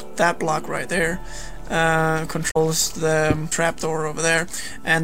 that block right there, uh, controls the um, trapdoor over there, and